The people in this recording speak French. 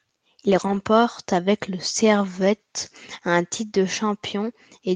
Il remporte avec le Servette un titre de champion, et